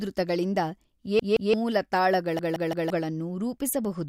ಅನುದ್ರುತಗಳಿಂದ ಏಳು ಮೂಲ ತಾಳಗಳ ಗುಂಪುಗಳನ್ನು ರೂಪಿಸಬಹುದು.